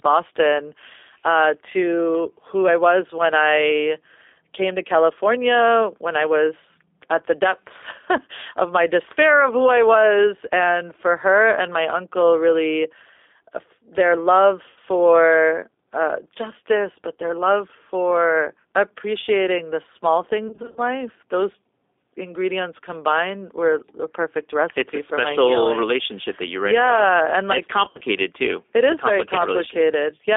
Boston uh, to who I was when I came to California, when I was at the depths of my despair of who I was. And for her and my uncle, really, their love for uh, justice, but their love for appreciating the small things in life, those ingredients combined were a perfect recipe. It's a special relationship that you write yeah, about. Yeah, and like and it's complicated too. It it's is very complicated.